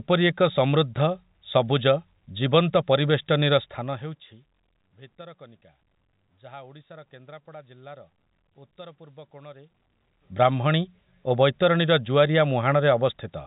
ଏପରି ଏକ ସମୃଦ୍ଧ, ସବୁଜ, ଜୀବନ୍ତ ପରିବେଷ୍ଟନୀର ସ୍ଥାନ ହେଉଛି ଭିତରକନିକା ଯାହା ଓଡ଼ିଶାର କେନ୍ଦ୍ରାପଡ଼ା ଜିଲ୍ଲାର ଉତ୍ତରପୂର୍ବ କୋଣରେ ବ୍ରାହ୍ମଣୀ ଓ ବୈତରଣୀର ଜୁଆରିଆ ମୁହାଣରେ ଅବସ୍ଥିତ ।